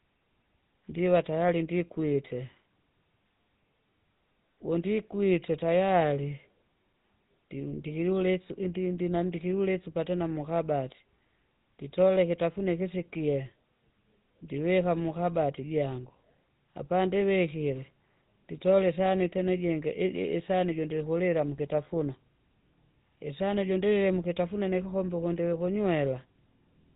ndiva tayari ndikwite, wendikwite tayari, ndi- ndihilulisu indindi nandikilulisu pata namukabati, nditole ikitafunywa ikisikie, ndivika mukabati jangu. apandivikile, nditole isani tena ijingi iji- isani jondikukulila mukitafunywa isani jondilile mukitafuna nikikombe kundili kunywera,